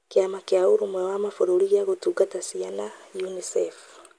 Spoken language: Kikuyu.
Kĩama kĩa ũrũmwe wa mabururi gĩa gũtungata ciana (UNICEF )